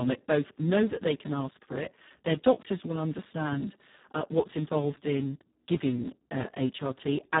from it both know that they can ask for it, their doctors will understand uh, what's involved in giving uh, HRT, and